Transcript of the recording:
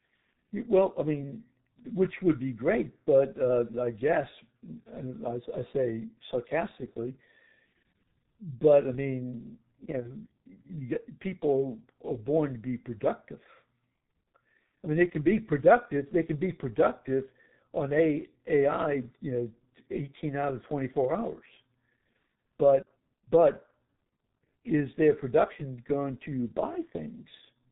well, I mean, which would be great, but uh, I guess uh, I, I say sarcastically, but I mean, you know, you get, people are born to be productive. I mean, they can be productive. They can be productive on a AI, you know, 18 out of 24 hours. But but is their production going to buy things?